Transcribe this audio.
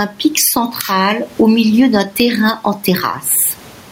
un pic central au milieu d'un terrain en terrasse.